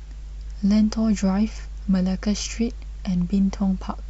Lentor Drive Malacca Street and Bin Tong Park